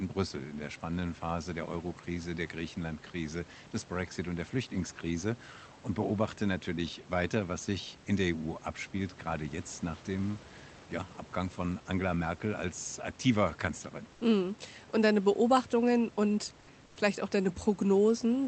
Brüssel in der spannenden Phase der Euro-Krise, der Griechenland-Krise, des Brexit und der Flüchtlingskrise und beobachte natürlich weiter, was sich in der EU abspielt, gerade jetzt nach dem ja, Abgang von Angela Merkel als aktiver Kanzlerin. Hm. Und deine Beobachtungen und vielleicht auch deine Prognosen